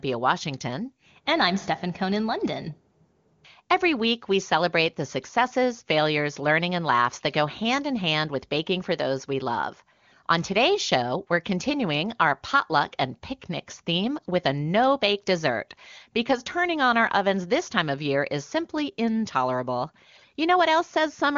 Washington. And I'm Stefan Cohn in London. Every week, we celebrate the successes, failures, learning, and laughs that go hand in hand with baking for those we love. On today's show, we're continuing our potluck and picnics theme with a no bake dessert because turning on our ovens this time of year is simply intolerable. You know what else says summer